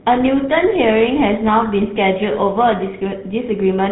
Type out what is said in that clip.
a Newton hearing has now been scheduled over a disagree disagreement